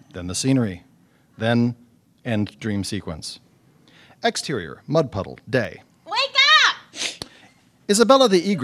then the scenery, then end dream sequence. Exterior, mud puddle, day. Wake up! Isabella the egret